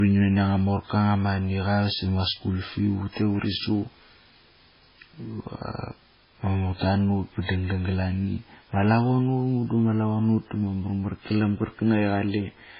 uri nam nani anga morka anga maniqa sama skul fi vu tet uri su. Ma mota nut ba dangdang golani. Ma lavo nut, mudu amalavo nut dama mar mar kolam qarka nga i qale.